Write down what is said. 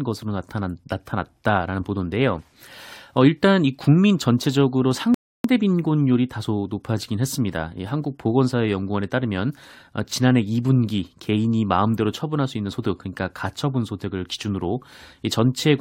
것으로 나타난, 나타났다라는 보도인데요. 어, 일단 이 국민 전체적으로 상대 빈곤율이 다소 높아지긴 했습니다. 이 한국보건사회연구원에 따르면 어, 지난해 2분기 개인이 마음대로 처분할 수 있는 소득, 그러니까 가처분 소득을 기준으로 이 전체